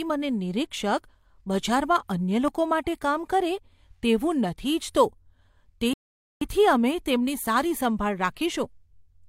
અને નિરીક્ષક બજારમાં અન્ય લોકો માટે કામ કરે તેવું નથી ઇચ્છતો. તેથી, અમે તેમની સારી સંભાળ રાખીશું.